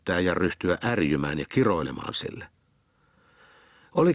ja ryhtyä ärjymään ja kiroilemaan sille. Olikin